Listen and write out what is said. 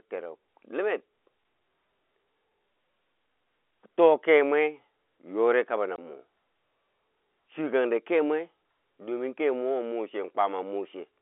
kero limet, to ke mwe yori kabo na mo chuwe kande kemwe domin ke bo mo ma muche, kwaama muche,